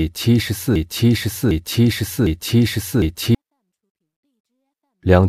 七十四两